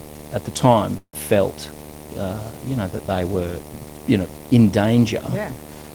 at the time felt, uh, you know, that they were, you know, in danger. Yeah.